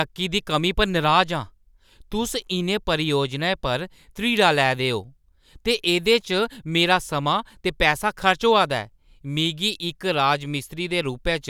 तरक्की दी कमी पर नराज आं। तुस इʼनें परियोजनें पर ध्रीड़ां लै दे ओ ते एह्दे च मेरा समां ते पैसा खर्च होआ दा ऐ; मिगी इक राजमिस्त्री दे रूपै